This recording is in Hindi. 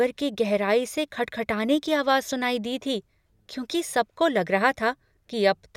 की गहराई से खटखटाने की आवाज़ सुनाई दी थी, क्योंकि सबको लग रहा था कि अब